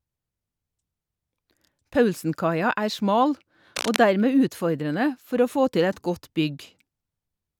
Paulsenkaia er smal og dermed utfordrende for å få til et godt bygg.